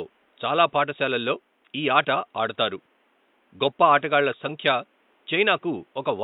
చాలా పాఠశాలల్లో ఈ ఆట ఆడతారు, గొప్ప ఆటగాళ్ళ సంఖ్య చైనాకు ఒక